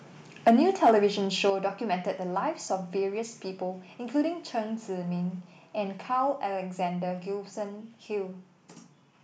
a new television show documented the lives of various people including Chen Zhiming and Carl Alexander Gibson Hill